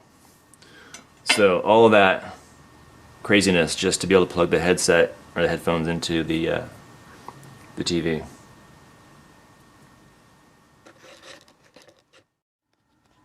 So all of that craziness just to be able to plug the headset or the headphones into the uh, the TV.